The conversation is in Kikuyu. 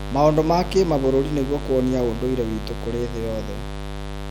maũndũ ma kĩmabũrũri nĩguo kuonia ũndũire wĩtũ kũrĩ tĩ yothe.